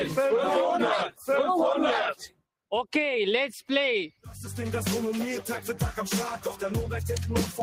500, 500. Okay, let's play. Das ist den Gastronomie, Tag für Tag am Start. Doch der Lohn reicht hinten und